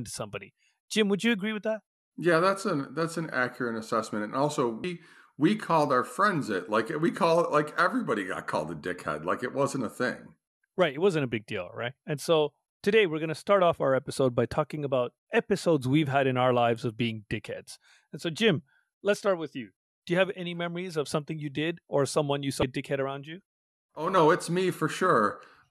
somebody. Jim, would you agree with that? Yeah, that's an that's an accurate assessment. And also we we called our friends it. Like we call it like everybody got called a dickhead. Like it wasn't a thing. Right. It wasn't a big deal, right? And so today we're going to start off our episode by talking about episodes we've had in our lives of being dickheads. And so Jim, let's start with you. Do you have any memories of something you did or someone you saw a dickhead around you? Oh no, it's me for sure.